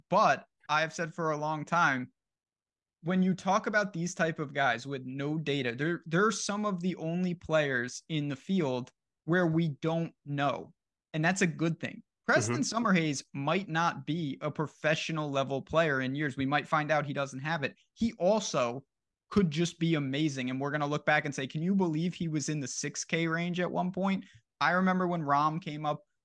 but I've said for a long time, when you talk about these type of guys with no data, they're they're some of the only players in the field where we don't know, and that's a good thing. Preston mm-hmm. Summerhays might not be a professional level player in years. We might find out he doesn't have it. He also could just be amazing, and we're gonna look back and say, can you believe he was in the 6K range at one point? I remember when Rahm came up